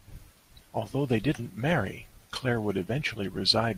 Although they didn't marry, Claire would eventually reside